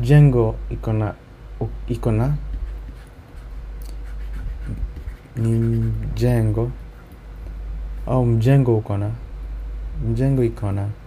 mjengo iko na ni mjengo au mjengo uko na mjengo iko na